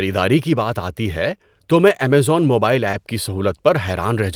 خریداری کی بات آتی ہے تو میں ایمیزون موبائل ایپ کی سہولت پر حیران رہ